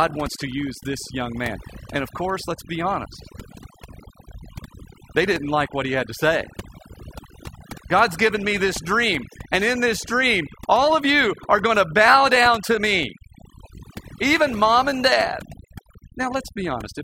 wants to use this young man. And of course, let's be honest, they didn't like what he had to say. God's given me this dream, and in this dream, all of you are going to bow down to me, even mom and dad. Now, let's be honest. If